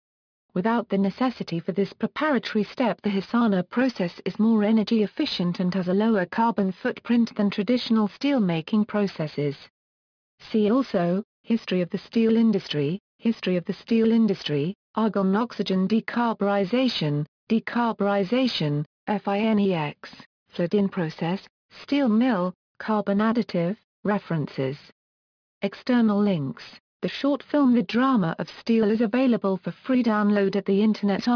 Without the necessity for this preparatory step the HIsarna process is more energy efficient and has a lower carbon footprint than traditional steelmaking processes. See also, History of the steel industry, History of the steel industry, argon oxygen decarburization, decarburization, FINEX, Flodin process, steel mill, carbon additive, references. External links The short film The Drama of Steel is available for free download at the Internet